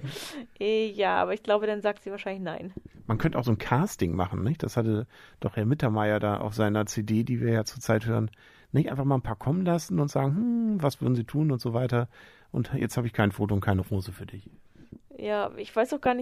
Eh, ja, aber ich glaube, dann sagt sie wahrscheinlich nein. Man könnte auch so ein Casting machen, nicht? Das hatte doch Herr Mittermeier da auf seiner CD, die wir ja zurzeit hören. Nicht einfach mal ein paar kommen lassen und sagen, hm, was würden sie tun und so weiter. Und jetzt habe ich kein Foto und keine Rose für dich. Ja, ich weiß auch gar nicht,